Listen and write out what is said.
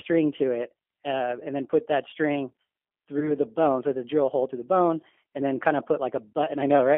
string to it, uh, and then put that string through the bone, so the drill hole through the bone, and then kind of put like a button. I know, right?